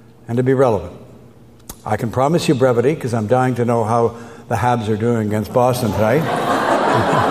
and to be relevant. I can promise you brevity because I'm dying to know how the Habs are doing against Boston tonight.